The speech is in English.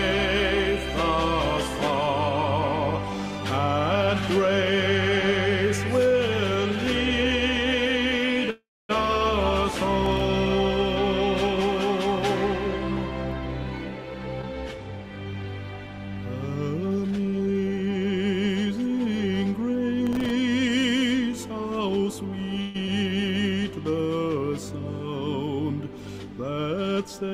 that